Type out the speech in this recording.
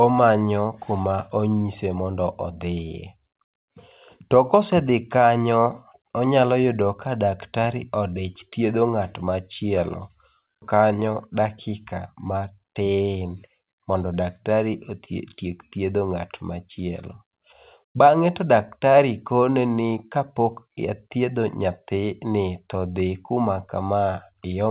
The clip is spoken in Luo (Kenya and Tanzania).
omanyo kuma onyise mondo othie, to kose thi kanyo onyalo yudo ka daktari odich thietho nga't machielo kanyo dakika matin mondo daktari otiek thietho nga't machielo, bange' to daktari kone ni ka pok athietho nyathini to thi kuma kama iom